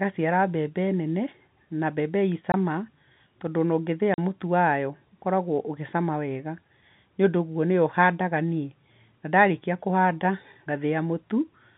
ĩgaciara mbembe nene, na mbembe i cama, tondũ o na ũngĩthĩa mũtu wayo, ũkoragwo ũgĩcama wega, nĩũndũ ũguo nĩyo handaga niĩ, na ndarikia kũhanda, ngathĩa mũtu,